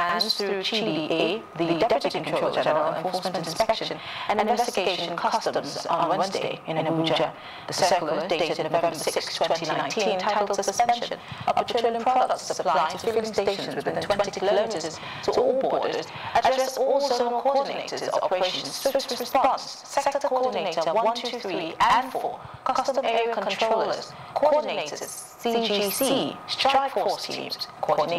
commands through Chidi A, the Deputy Comptroller General Enforcement Inspection and Investigation Customs on Wednesday in Abuja. The circular, dated November 6, 2019, titled Suspension of Petroleum Products Supply to Filling Stations within 20 kilometers to all borders, addressed all zonal coordinators operating Operations, Swift Response, Sector Coordinator 123 and 4, Custom Area Controllers, Coordinators, CGC, Strike Force Teams, Coordinators,